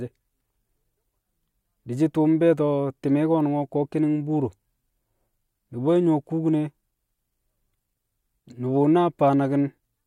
e̱. Di̱ shi̱ tṵṵ mbe̱e̱to̱ ti̱me̱ ko̱ ki̱ni̱ng mbuuro, ni̱bi̱ wẹ nyu̱wo̱ kubine. Nu̱bu̱ na faa naki̱n